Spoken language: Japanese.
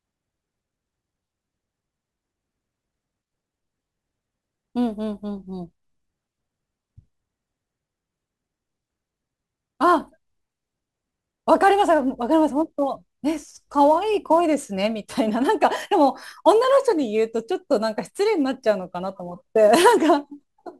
うんうんうんうん。あ、わかりました、わかります、本当。え、可愛い声ですね、みたいな。なんか、でも、女の人に言うと、ちょっとなんか失礼になっちゃうのかなと思って、なんか、